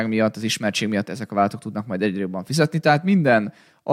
miatt, az ismertség miatt ezek a vállalatok tudnak majd egyre jobban fizetni. Tehát minden